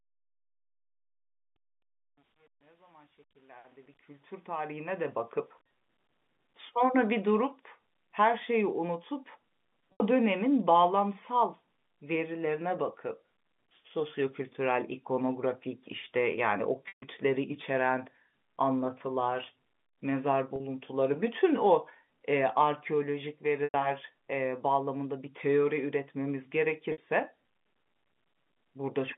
girip cinsiyet nedir bir anlayıp cinsiyet ne zaman şekillendi bir kültür tarihine de bakıp Sonra bir durup her şeyi unutup o dönemin bağlamsal verilerine bakıp sosyo-kültürel, ikonografik işte yani o kültleri içeren anlatılar, mezar buluntuları, bütün o e, arkeolojik veriler e, bağlamında bir teori üretmemiz gerekirse burada çok